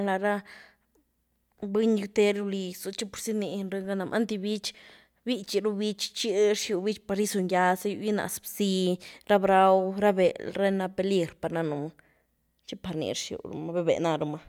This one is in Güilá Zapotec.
lara buny ní gyutè rúlizu chi purzi ni rnyiényca namaa antí bích bichí ru bích chi rzhíu bích par izunygia zi, gyínaz bziny, ra brau, ra bel ra ni na peligr' par danën. Chi par ni rzhíuramaa, bébé narumaa.